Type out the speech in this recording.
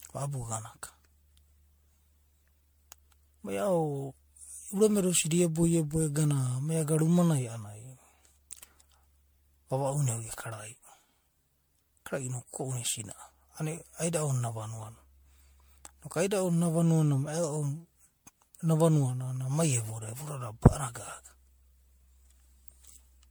vabuanaka amaai a’ao urame da osidi osidi iebo iebs egana amai agana surma nai a’anana ai vava’u na eogu, ekaral’u, ekerai’u noku na esina’a a’anana aida’u na ena vanuana mai aua’a na ena vanuana, a’anana mai evoda, evoda da ba’ana gaga.